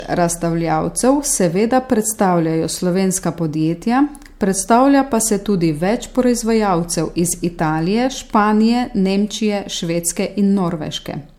razstavljavcev seveda predstavljajo slovenska podjetja, predstavlja pa se tudi več proizvajalcev iz Italije, Španije, Nemčije, Švedske in Norveške.